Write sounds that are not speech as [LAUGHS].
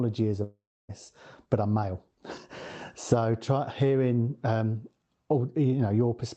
as a business, but I'm male. [LAUGHS] So try, hearing um, you know your